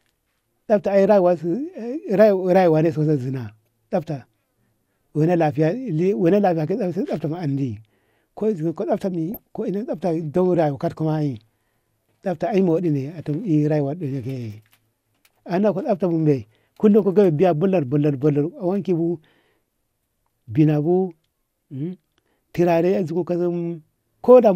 tsabta ae rayuwane sosai zina tsafta wanu lafiya li ki tsafta ma andi ko zuwo ko tsabtami ka rayuwa kadko ma'i tsafta ae mudini ae rayuwane kullum ku gambe ey bullar bullar wanki bu binabu tulare ziko kazim koda